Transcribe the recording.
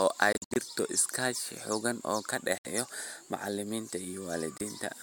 oo ay jirto iskaashi xooggan oo ka dhexeeya macallimiinta iyo waalidiinta.